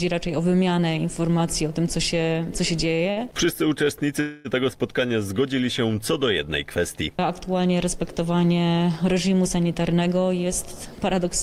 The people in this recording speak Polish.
raczej o wymianę informacji o tym, co się, co się dzieje. Wszyscy uczestnicy tego spotkania zgodzili się co do jednej kwestii. Aktualnie respektowanie reżimu sanitarnego jest paradoksalnie